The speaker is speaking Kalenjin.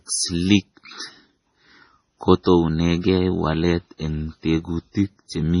X linked kotounengei walet en tekutik chemi